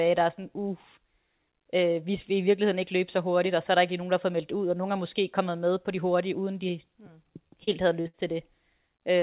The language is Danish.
der er sådan, uff, øh, vi vil i virkeligheden ikke løbe så hurtigt, og så er der ikke lige nogen, der har fået meldt ud, og nogen er måske kommet med på de hurtige, uden de mm. helt havde lyst til det.